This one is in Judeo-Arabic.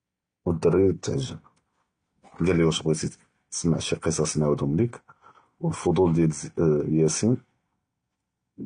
ו דרא תעג’ב, קאל ליה ואש בגיתי תסמע שי קצץ ננעאודהום ליק, ו אלفضול דיאל איי, דיאל יאסין